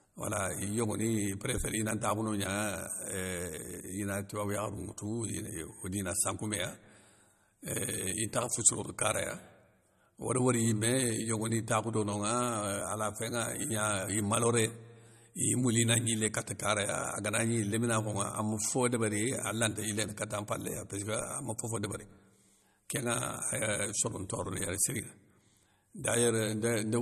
Wala i yogoni, i préféré inan ntakhou no gna, éuuh ina tibabou yakharou nŋwoutou, iye odi na sankou méya euuh intakha fo sirono karaya ode wori yimé yogoni takhou dononŋa, a la finŋa igna i maloré, iy mouli ina gnilé kata karaya aganagni léminakhou ŋa ama fo débéri, alanta yiléné kata an mpalé pésskeu ama fofo débéri, kénŋa ay soron ntorono yéré sirinŋa dayeur nde